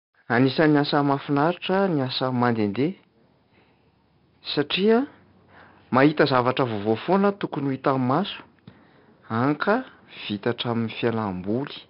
Anisan'ny asa mahafinaritra ny asa mandehandeha satria mahita zavatra vaovao foana tokony ho hitan'ny maso hany ka vita hatrimin'ny fialamboly,